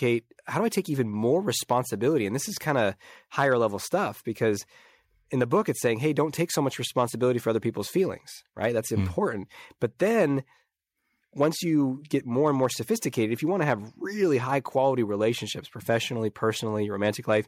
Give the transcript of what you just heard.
How do I take even more responsibility? And this is kind of higher level stuff because in the book it's saying, hey, don't take so much responsibility for other people's feelings, right? That's mm. important. But then once you get more and more sophisticated, if you want to have really high quality relationships, professionally, personally, your romantic life,